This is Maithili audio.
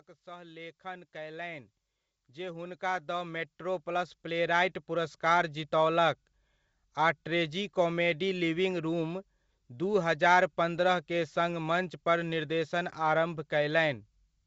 सह लेखन कयलनि जे हुनका द मेट्रोप्लस प्लेराइट पुरस्कार जीतओलक, आ ट्रेजिकोमेडी लिविंग रूम, दू हजार पन्द्रहके सङ्ग मञ्च पर निर्देशन आरम्भ कयलनि।